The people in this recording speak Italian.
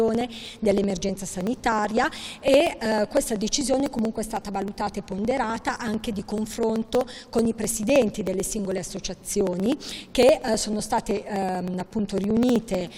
dell'emergenza sanitaria e eh, questa decisione comunque è stata valutata e ponderata anche di confronto con i presidenti delle singole associazioni che eh, sono state ehm, appunto riunite